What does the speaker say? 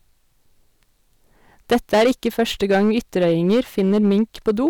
Dette er ikke første gang ytterøyinger finner mink på do.